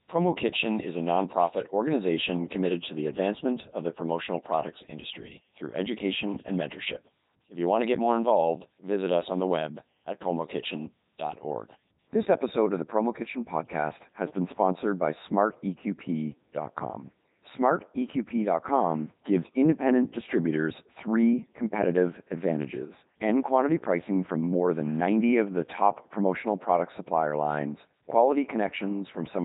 Promo Kitchen is a nonprofit organization committed to the advancement of the promotional products industry through education and mentorship. If you want to get more involved, visit us on the web at promokitchen.org. This episode of the Promo Kitchen podcast has been sponsored by smarteqp.com. SmartEQP.com gives independent distributors three competitive advantages end quantity pricing from more than 90 of the top promotional product supplier lines quality connections from some